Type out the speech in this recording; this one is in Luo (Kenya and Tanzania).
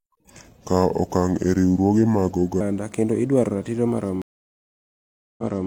Kawo okang� e riwruoge mag oganda, kendo idwaro ratiro maromre.